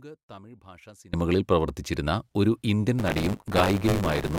തമിഴ് ഭാഷാ സിനിമകളിൽ പ്രവർത്തിച്ചിരുന്ന ഒരു ഇന്ത്യൻ നടിയും ഗായികയുമായിരുന്നു